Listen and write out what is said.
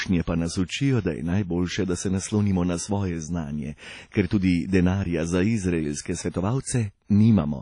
pa nas učijo, da je najboljše, da se naslonimo na svoje znanje, ker tudi denarja za izraelske svetovalce nimamo.